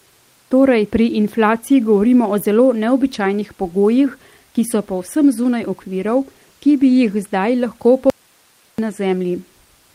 Torej pri inflaciji govorimo o zelo neobičajnih pogojih, ki so povsem zunaj okvirov, ki bi jih kdaj lahko na Zemlji.